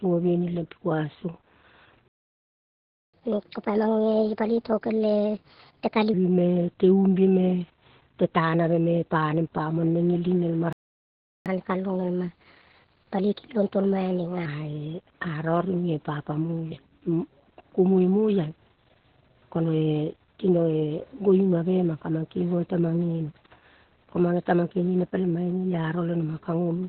ti go biaining lem pe kuang song. Pamang eh iyo paloi tokel pe kuang song, ko pamang eh iyo paloi tokel pekuang song tokel eh tekalivi me te umbie me te taneve me paneng pa mong neng geling el ma mo rane kalong el ma paloi kilong tol ma aneng ga-e arong ring e papa moiel kumoi moiel ko no eh tino eh go ung ave mang ka mang kigong temang ge no ko mange temang kegene peleng mange geiro leno, ko go